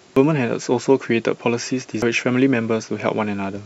government has also created policies designed encourage family members to help one another